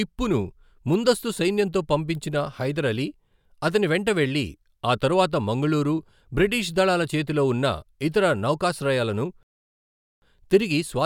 టిప్పును ముందస్తు సైన్యంతో పంపించిన హైదర్ అలీ అతని వెంట వెళ్లి, ఆ తరువాత మంగుళూరు, బ్రిటిష్ దళాల చేతిలో ఉన్న ఇతర నౌకాశ్రయాలను తిరిగి